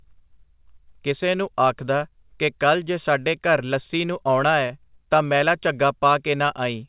ਕਿਸੇ ਨੂੰ ਆਖਦਾ ਕਿ ਕੱਲ੍ਹ ਜੇ ਸਾਡੇ ਘਰ ਲੱਸੀ ਨੂੰ ਆਉਣਾ ਐ ਤਾਂ ਮੈਲਾ ਝੱਗਾ ਪਾ ਕੇ ਨਾ ਆਈਂ.